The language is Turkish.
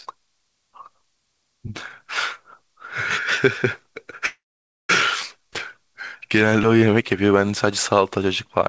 Genelde o yemek yapıyor. Ben sadece salata cacık falan